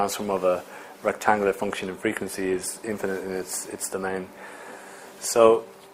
transform of a rectangular function in frequency is infinite in its, its domain. So,